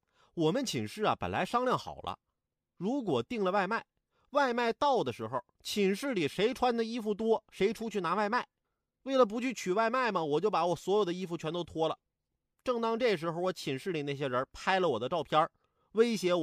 我们寝室啊本来商量好了，如果订了外卖，外卖到的时候，寝室里谁穿的衣服多，谁出去拿外卖。为了不去取外卖嘛，我就把我所有的衣服全都脱了。正当这时候，我寝室里那些人拍了我的照片，威胁